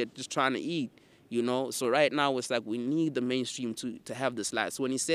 just trying to eat. You know, so right now it's like we need the mainstream to, to have this light. So when he said